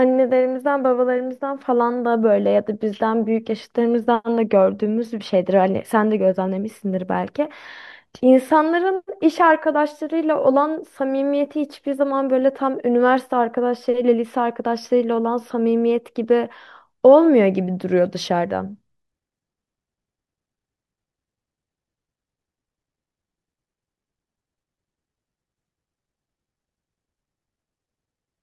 annelerimizden babalarımızdan falan da böyle ya da bizden büyük yaşıtlarımızdan da gördüğümüz bir şeydir. Hani sen de gözlemlemişsindir belki. İnsanların iş arkadaşlarıyla olan samimiyeti hiçbir zaman böyle tam üniversite arkadaşlarıyla, lise arkadaşlarıyla olan samimiyet gibi olmuyor gibi duruyor dışarıdan.